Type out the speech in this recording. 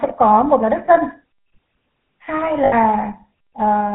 sẽ có một là đất dân, hai là ờ,